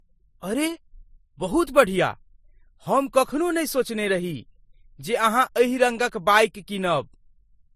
अरे, बहुत बढ़िया! हम कखनो नहि सोचने रही जे अहाँ एहि रङ्गक बाइक कीनब।